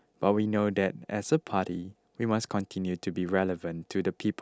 but we know that as a party we must continue to be relevant to the people